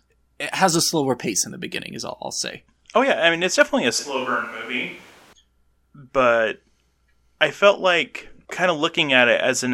it has a slower pace in the beginning, is all I'll say. Oh, yeah. I mean, it's definitely a slow burn movie, but I felt like kind of looking at it as an